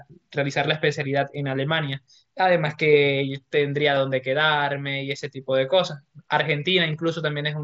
realizar la especialidad en Alemania. Además que tendría donde quedarme y ese tipo de cosas. Argentina incluso también es